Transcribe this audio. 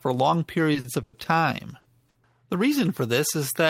for long periods of time. The reason for this is